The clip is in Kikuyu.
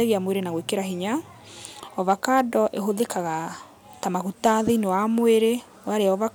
mwĩrĩ na gũĩkĩra hinya, avocado ihũthĩkaga ta magũta thĩiniĩ wa mwĩrĩ warĩa